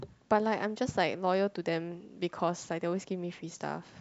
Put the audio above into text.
but like I'm just like loyal to them because they always give me free stuff